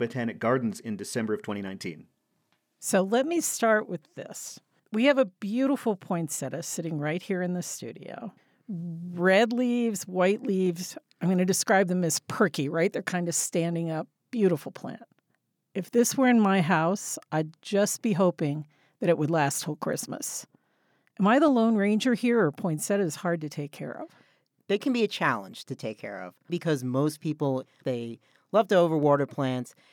Botanic Gardens in December of 2019. So let me start with this. We have a beautiful poinsettia sitting right here in the studio red leaves, white leaves. I'm going to describe them as perky, right? They're kind of standing up, beautiful plant. If this were in my house, I'd just be hoping that it would last till Christmas. Am I the Lone Ranger here, or poinsettia is hard to take care of? They can be a challenge to take care of because most people they love to overwater plants.